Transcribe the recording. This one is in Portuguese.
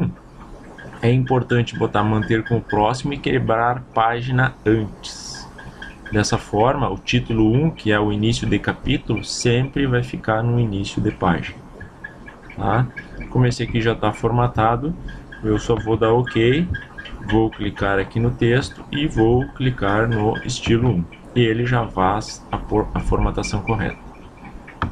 é importante botar manter com o próximo e quebrar página antes. Dessa forma, o título 1, que é o início de capítulo, sempre vai ficar no início de página. Tá? Como esse aqui já está formatado, eu só vou dar OK, vou clicar aqui no texto e vou clicar no estilo 1. E ele já faz a, por, a formatação correta.